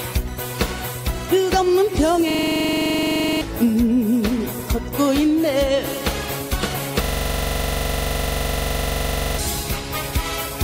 끝없는 평행선